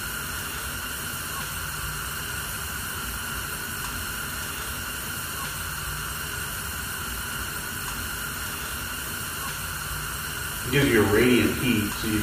gives you a radiant heat, so you